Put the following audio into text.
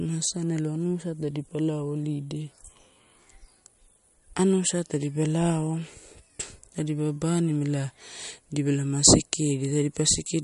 kristmas nalo anusai tadipa lao holiday. Anusa tadipa lao, tadipa banima ela dipalama sekesekedia, tadipa sekedia